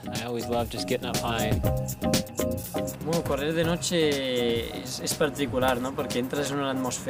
I always love just getting up high. Bueno, correr de noche es, es, particular, ¿no? Porque entras en una atmósfera